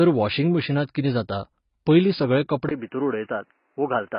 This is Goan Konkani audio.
तर वॉशिंग मशीनांत कितें जाता, पयलीं सगळे कपडे भितूर उडयतात, वो घालतात